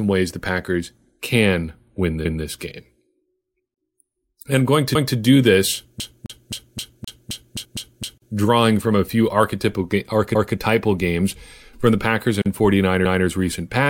ways the Packers can win this game. And I'm going to do this drawing from a few archetypal, archetypal games from the Packers and 49ers recent past